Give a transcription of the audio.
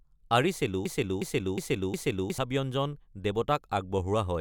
আৰিছেলু, মিঠা ব্যঞ্জন দেৱতাক আগবঢ়োৱা